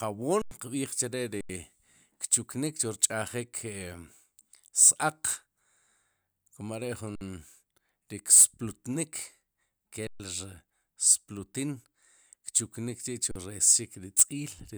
jab'oom kb'iij chre ri kchuknik chu rch'ajik s-aaq kum are'jun ri ksplutnik, kerl splutin, kchuknik chi'chu resik ri tz'iil ri